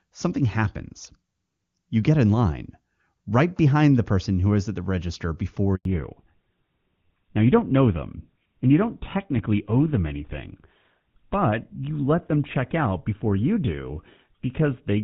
something happens. You get in line, right behind the person who is at the register before you. Now, you don't know them, and you don't technically owe them anything but you let them check out before you do because they